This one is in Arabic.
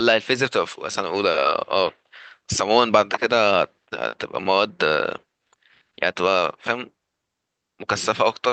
لا الفيزياء بتبقى في سنه اولى اه بس عموما بعد كده هت- هتبقى مواد آه، يعني تبقى فاهم مكثفة أكتر